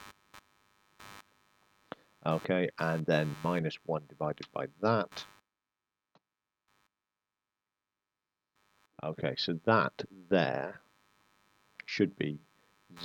Okay, and then minus 1 divided by that. Okay, so that there should be